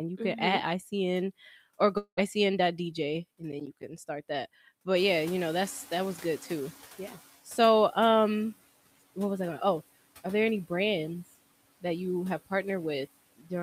you can mm-hmm. at ICN or go ICN.dj and then you can start that. But yeah, you know, that's that was good too. Yeah. So, um, what was I going? Oh, are there any brands that you have partnered with during